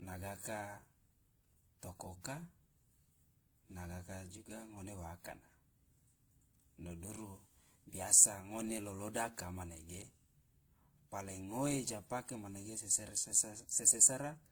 nagaka tokoka nagaka juga ngone wo akana lo duru biasa ngone lolodaka manege paling ngoe ja pake manege sesesara